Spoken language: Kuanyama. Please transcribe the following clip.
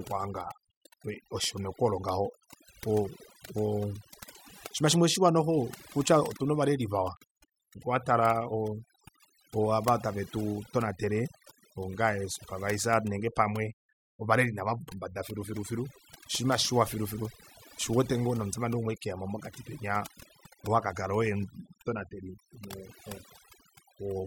okuhanga eshoneko olo ngaho oshiima shimwe shiwa noxo okutya otuna ovaleli vawa ngee owatale ovo tave tutonatele onga ee supervisors nenge pamwe ovaleli ngoo nee ava vopombada filu filu filu filu oshima shiwa filu filu shoo osho uwete ngoo nee nomushamane umwe ekeyamo mokati penya oo akakala oye omutonateli wo-